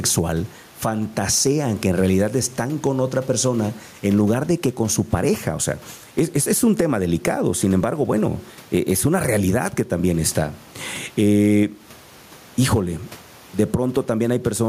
sexual fantasean que en realidad están con otra persona en lugar de que con su pareja. O sea, es, un tema delicado, sin embargo, bueno, e, es una realidad que también está. Eh, híjole, de pronto también hay personas